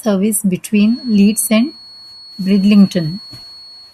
service between Leeds and Bridlington.